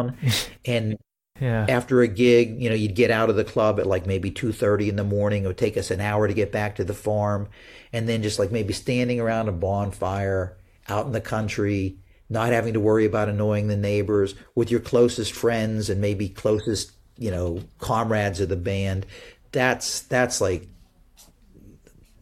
and yeah. after a gig, you know, you'd get out of the club at like maybe two thirty in the morning. It would take us an hour to get back to the farm. And then just like maybe standing around a bonfire out in the country, not having to worry about annoying the neighbors with your closest friends and maybe closest, you know, comrades of the band. That's that's like